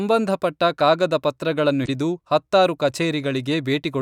ಸಂಬಂಧಪಟ್ಟ ಕಾಗದ ಪತ್ರಗಳನ್ನು ಹಿಡಿದು ಹತ್ತಾರು ಕಚೇರಿಗಳಿಗೆ ಭೇಟಿ